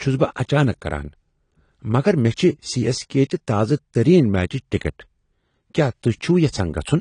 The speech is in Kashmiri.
چُھس بہٕ اچانک کران مگر مےٚ چھ سی۔ ایس۔ کے۔ چہ تازٕ ترین میچٕچ ٹکت۔ کیا تہۍ چھو یژھان گژھن؟